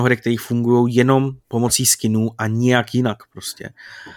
hry, které fungují jenom pomocí skinů a nijak jinak prostě.